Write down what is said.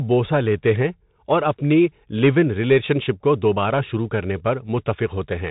بوسہ لیتے ہیں اور اپنی لیو ان ریلیشن شپ کو دوبارہ شروع کرنے پر متفق ہوتے ہیں۔